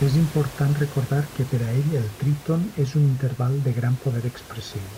És important recordar que per a ell el tríton és un interval de gran poder expressiu.